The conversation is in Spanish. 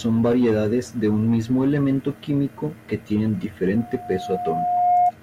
son variedades de un mismo elemento químico que tienen diferente peso atómico.